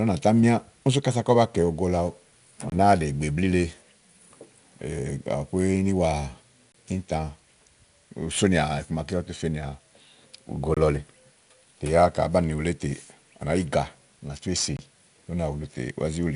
ú nà tá míá úni sú kása kɔ́ ba kɛ̀ ògo lèe awu, ka ù náa ɖe ìgbè blí le, gàpopó ínìwà, íìntã. ùú sònìà iku maké ɔwɔ tu fènìà ògo lɔ lèe tè yá ka àá banìi wulé tè à nàá yi gàa á nà tú nà wulu tè yá ùú zi wùlì